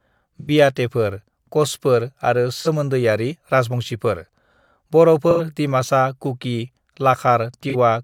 बियातेफोर, कछफोर आरो सोमोन्दोयारि राजबंशिफोर, बर'फोर, दिमासा, कुकी, लाखार, तिवा,